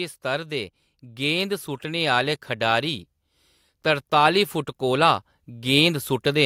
स्तर दे गेंद सु'ट्टने आह्‌‌‌ले खढारी त्रतालीं फुट्ट कोला गेंद सु'टदे